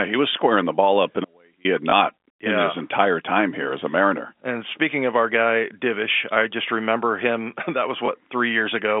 he was squaring the ball up in he had not yeah. in his entire time here as a Mariner. And speaking of our guy Divish, I just remember him. That was what three years ago